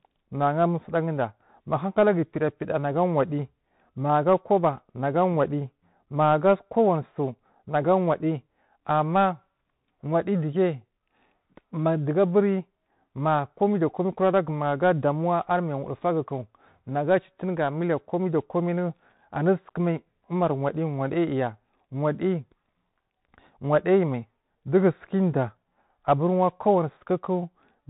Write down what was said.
nagu aha musuda guda mahankalagu pida pida na awidiyyi nagu a hamusuguda nagu awadiya maga aga kowani su nagu awadiyyi amma wadiyyi digge madugu aburi makomai da komai aragu maga aga dumuwa arar mai wudafugu nagu a citiri ga muliya komai da komai mai komai anus u anusukuku mai komai anu anusukuku mai, u mar wadiyyi wadiyyi ya wadiyyi wadi a yumai dugu suka diyya aburwa kowani sukuku